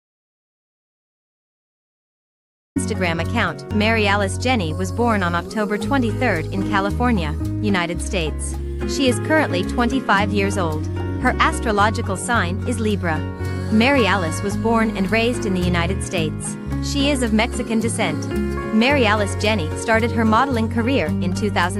Instagram account. Mary Alice Jenni was born on October 23 in California, United States. She is currently 25 years old. Her astrological sign is Libra. Mary Alice was born and raised in the United States. She is of Mexican descent. Mary Alice Jenni started her modeling career in